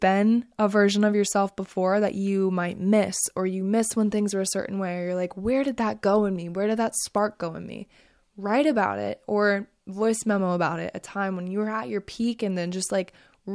been a version of yourself before that you might miss, or you miss when things were a certain way, or you're like, where did that go in me? Where did that spark go in me? Write about it or voice memo about it, a time when you were at your peak, and then just like